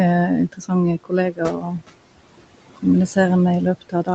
interessante kolleger å kommunisere med i løpet av